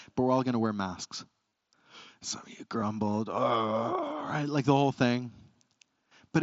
but we're all going to wear masks. Some of you grumbled, oh, right? Like the whole thing. But